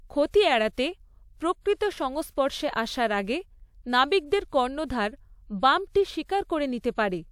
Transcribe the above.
ক্ষতি এড়াতে, প্রকৃত সংস্পর্শে আসার আগে নাবিকদের কর্ণধার বাম্পটি স্বীকার করে নিতে পারে।